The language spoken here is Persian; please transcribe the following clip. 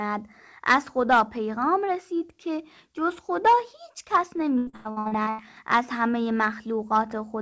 کند از خدا پیغام رسید که جز خدا هیچ کس نمیتواند از همه مخلوقات